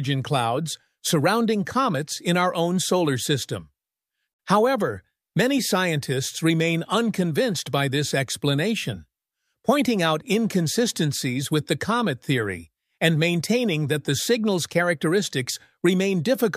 clouds surrounding comets in our own solar system. However, Many scientists remain unconvinced by this explanation, pointing out inconsistencies with the comet theory and maintaining that the signal's characteristics remain difficult